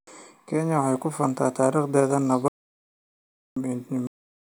Kenya waxay ku faantaa taariikhdeeda nabadda midnimada.